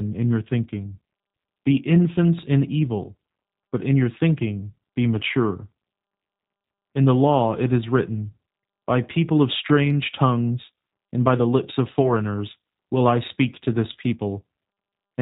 in your thinking. Be infants in evil, but in your thinking be mature. In the law it is written, by people of strange tongues, and by the lips of foreigners, will I speak to this people,